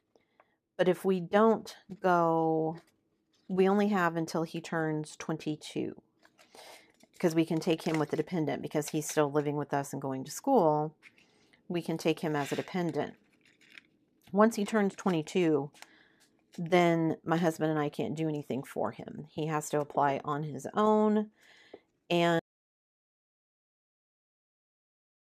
But if we don't go, we only have until he turns 22 because we can take him with a dependent because he's still living with us and going to school. We can take him as a dependent. Once he turns 22, then my husband and I can't do anything for him. He has to apply on his own and